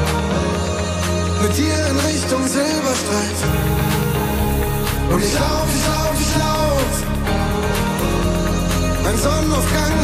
Mit dir in Richtung Silberstreif. Und ich lauf, ich lauf.